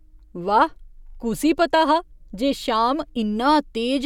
वाह्! कुसी पता हा जे श्याम इन्ना तेज